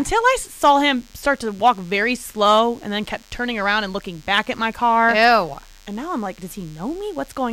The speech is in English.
until I saw him start to walk very slow and then kept turning around and looking back at my car. Ew. And now I'm like, does he know me? What's going